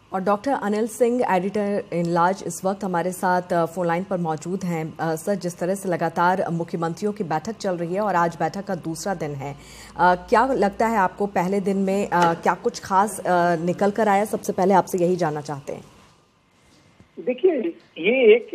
और doctor Anil Singh editor in large इस वक्त हमारे साथ फ़ोन लाइन पर मौजूद हैं सर जिस तरह से लगातार मुख्यमंत्रियों की बैठक चल रही है और आज बैठक का दूसरा दिन है आ, क्या लगता है आपको पहले दिन में आ, क्या कुछ खास निकल कर आया सबसे पहले आपसे यही जानना चाहते हैं देखिए ये एक